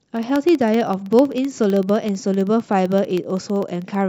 a healthy diet of both insoluble and soluble fibre is also encouraged